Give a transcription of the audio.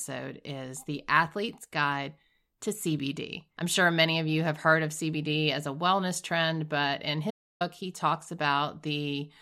episode is The Athlete's Guide to CBD. I'm sure many of you have heard of CBD as a wellness trend, but in his book, he talks about the